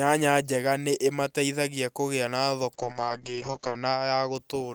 Nyanya njega ni imateithagia kũgia na thoko mangĩhoka na ya gũtũũra